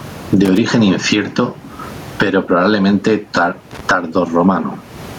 de origen incierto, pero probablemente tardorromano.